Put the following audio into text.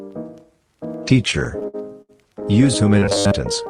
Teacher. Use whom in a sentence.